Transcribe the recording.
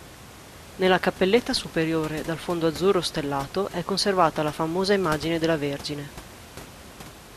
Nella cappelletta superiore dal fondo azzurro stellato è conservata la famosa immagine della Vergine.